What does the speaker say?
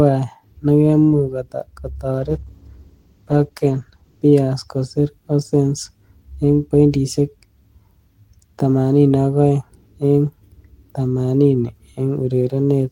nekemuch kotaret Bakken Bears kosir Horsens eng pointishek 82 eng 80 eng urerenet